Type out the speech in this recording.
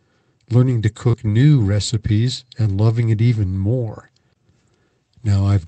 learning to cook new recipes and loving it even more. Now, I've